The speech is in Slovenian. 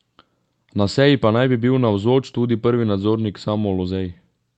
Na seji pa naj bi bil navzoč tudi prvi nadzornik Samo Lozej.